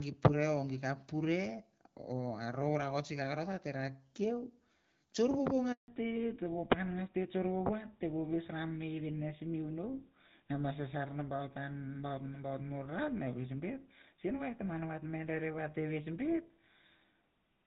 gipure or gikap pure or arow rakat sika korat ate rah quie churwuwu ngaste towo pan ngaste churwowo ate wo whis ranmei vine simi wunoh am ma sharshar nambaut an nambaut nambaut morah me whis bit shin wah en taman wah me deri wahte whis bit